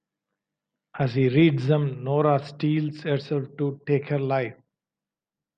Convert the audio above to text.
As he reads them, Nora steels herself to take her life.